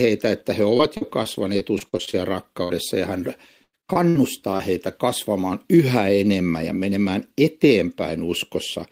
heitä, että he ovat jo kasvaneet uskossa ja rakkaudessa ja hän kannustaa heitä kasvamaan yhä enemmän ja menemään eteenpäin uskossa –